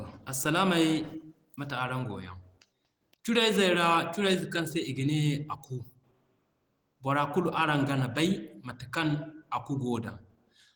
arsilaamay mate araŋ goo yaŋ. Curey zey ra, curey zo kaŋ se i ga ne Aku, bora kulu araŋ gan bay mate kaŋ Aku goo da.